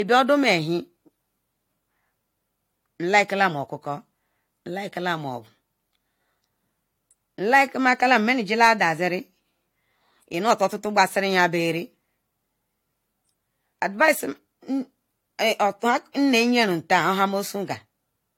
ibodom mahem nu like lam okoko nliki la ogun nlikita manu ji da ziri i nu tu otu tu kprsiri han beral advice nne rerum oha mo soga